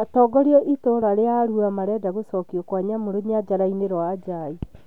Atongoria itũra ria Arua marenda gucokio kwa nyamu rũnyanja-ĩnĩ rwa Ajai.